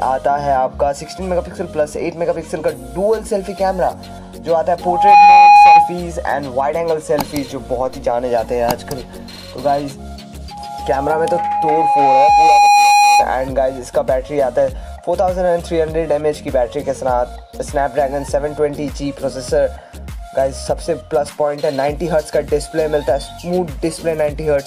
आता है आपका 16 मेगापिक्सल प्लस 8 मेगापिक्सल का डुअल सेल्फी कैमरा जो आता है portrait mode selfies and wide angle selfies जो बहुत ही जाने जाते हैं आजकल तो गाइज कैमरा में तो तोड़ फोड़ है पूरा का पूरा फ़ोन एंड गाइज इसका बैटरी आता है 4300 mAh की बैटरी के साथ स्नैपड्रैगन 720G प्रोसेसर गाइज सबसे प्लस पॉइंट है 90 हर्ट्स का डिस्प्ले मिलता है स्मूथ डिस्प्ले 90 हर्ट्स